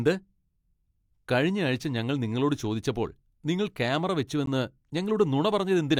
എന്ത് ? കഴിഞ്ഞയാഴ്ച ഞങ്ങൾ നിങ്ങളോട് ചോദിച്ചപ്പോൾ നിങ്ങൾ ക്യാമറ വെച്ചുവെന്ന് ഞങ്ങളോട് നുണ പറഞ്ഞത് എന്തിനാ?